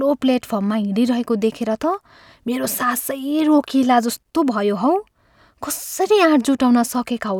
प्लेटफर्ममा हिँडिरहेको देखेर त मेरो सासै रोकिएला जस्तो भयो हौ। कसरी आँट जुटाउन सकेका